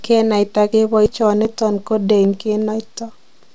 Kenaita keboisien kerichoniton Codeine kenoto.